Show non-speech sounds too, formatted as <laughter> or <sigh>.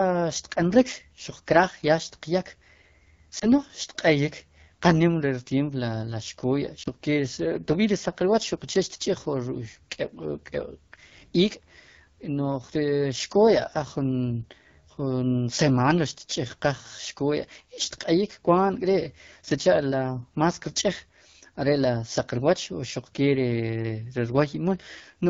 xtq'enrik xuq kraaj ya xtiq yeek sino xtq'eyik, qanim ri rtyeem ri xkooya' xuke ri, todab'iiy ri saq rwooch ¿uche xtch'ij jun keb'ke'b iik' no'j ri xkoya' jun, <hesitation> semana lo tch'ij qaaj xkooya' i xtq'eyik kwaat kri' sicha' más lirch'iij are'li saq rwooch xuqke ri rwooy imul